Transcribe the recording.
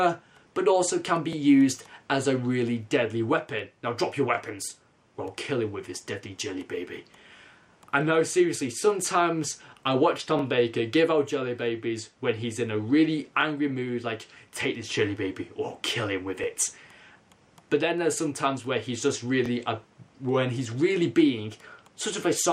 but also can be used as a really deadly weapon. Now drop your weapons, or I'll kill him with this deadly jelly baby. And no, seriously, sometimes I watch Tom Baker give out jelly babies when he's in a really angry mood, like, take this jelly baby or kill him with it. But then there's sometimes where he's just really, a, when he's really being sort of a